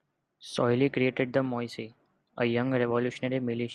Soilih created the 'Moissy', a young revolutionary militia